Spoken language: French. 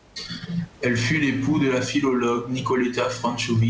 Elle fut l'époux de la philologue Nicoletta Francovich